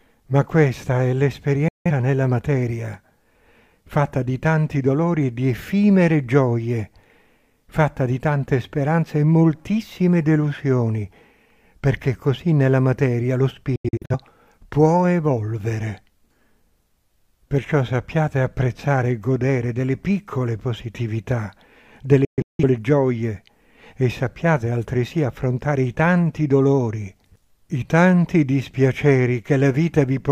Ma questa è l'esperienza nella materia, fatta di tanti dolori e di effimere gioie, fatta di tante speranze e moltissime delusioni, perché così nella materia lo spirito può evolvere. Perciò sappiate apprezzare e godere delle piccole positività, delle piccole gioie e sappiate altresì affrontare i tanti dolori, i tanti dispiaceri che la vita vi